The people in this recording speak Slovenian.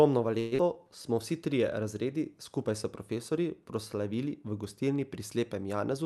Skromno valeto smo vsi trije razredi skupaj s profesorji proslavili v gostilni Pri slepem Janezu